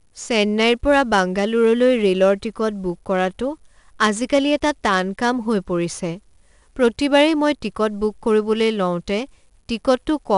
চেন্নাইৰ পৰা বাংগালোৰলৈ ৰে'লৰ টিকট বুক কৰাটো আজিকালি এটা টান কাম হৈ পৰিছে। প্ৰতিবাৰেই মই টিকট বুক কৰিবলৈ লওঁতে টিকটটো